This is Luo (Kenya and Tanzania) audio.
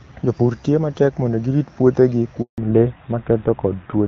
Jopur tiyo matek mondo girit puothegi kuom le maketho kod tuoche.